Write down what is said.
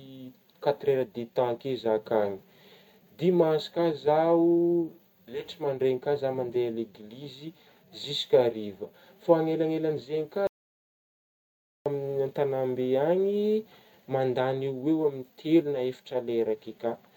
quatre heure de temps eo zah kany ,dimanche ka zaho o mandraigny ka zah mandeha a leglizy juska hariva fa anelanelagn'izegny ka amin'gny an-tagnambe agny mandagny eo eo amin'gny telo na efatra lera akeo ka ka.